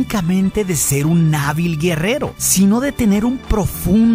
únicamente de ser un hábil guerrero, sino de tener un profundo